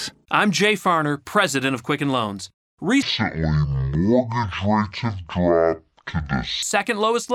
I'm Jay Farner, president of Quicken Loans. Recently, mortgage rates have dropped to the second lowest